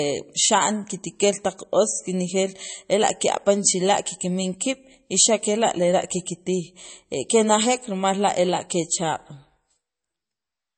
xa'n, kitikeel taq os kinejeel ela' ke'apan chila', kikmin kiib' xa' kela' lera' kenajek rimal ela' kechaq'.